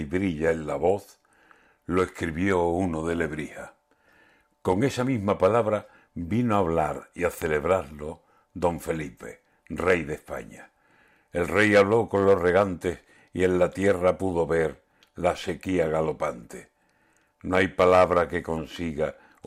y brilla en la voz, lo escribió uno de Lebrija. Con esa misma palabra vino a hablar y a celebrarlo don Felipe, rey de España. El rey habló con los regantes y en la tierra pudo ver la sequía galopante. No hay palabra que consiga